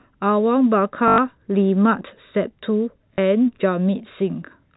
Awang Bakar Limat Sabtu and Jamit Singh